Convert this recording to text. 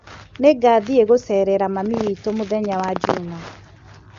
Nĩngathiĩ gucerera mami witũ mũ thenya wa juma.